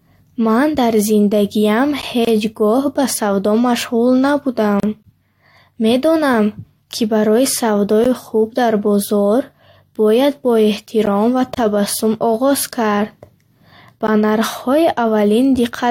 Ман дар зиндагиам ҳеҷ гоҳ ба савдо машғул набудам. Медонам, ки барои савдои хуб дар бозор бояд бо эҳтиром ва табассум оғоз кард. Ба нархҳои аввалин диққат